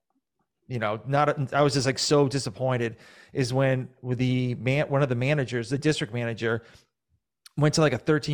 you know, not I was just like so disappointed is when the man one of the managers, the district manager, went to like a 13